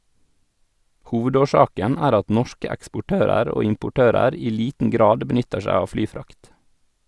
Hovedårsaken er at norske eksportører og importører i liten grad benytter seg av flyfrakt.